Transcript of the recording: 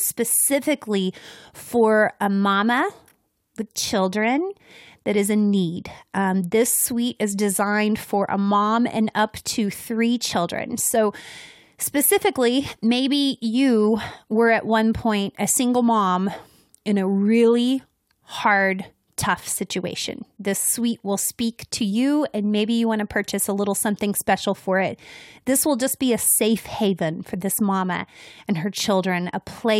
specifically for a mama with children that is in need. Um, this suite is designed for a mom and up to three children. So, specifically, maybe you were at one point a single mom in a really hard tough situation. This suite will speak to you, and maybe you want to purchase a little something special for it. This will just be a safe haven for this mama and her children, a place